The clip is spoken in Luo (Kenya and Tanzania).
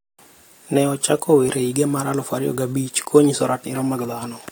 Ne ochako wer e higa mar 2005 konyiso ratiro mag dhano.